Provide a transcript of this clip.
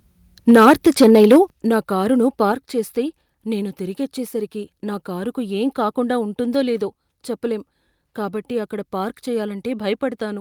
North చెన్నైలో నా కారును పార్క్ చేస్తే నేను తిరిగొచ్చేసరికి నా కారుకి ఏం కాకుండా ఉంటుందో లేదో చెప్పలేం కాబట్టి అక్కడ పార్క్ చేయాలంటే భయపడతాను.